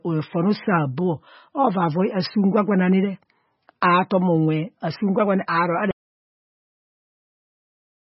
fon usa aboọ. Ovavoi a suum gwa gwane ani re, aatum unwe, asuum gwan gwane aaro aara